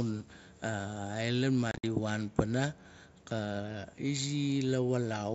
ailan maadi waan pana. ka izi lawalaau